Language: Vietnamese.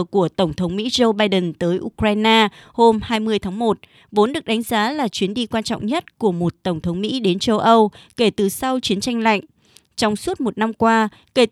của Tổng thống Mỹ Joe Biden tới Ukraine hôm 20 tháng 1, vốn được đánh giá là chuyến đi quan trọng nhất của một Tổng thống Mỹ đến châu Âu kể từ sau chiến tranh lạnh. Trong suốt một năm qua, kể